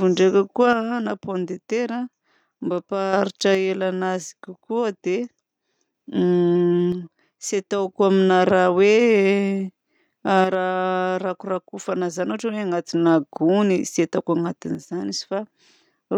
ndraika koa na pomme de terre mba hampaharitra anazy ela kokoa dia tsy ataoko aminahy raha oe raha rakorakofana zany ohatra hoe agnatina gony tsy ataoko anatin'izany izy. Fa raha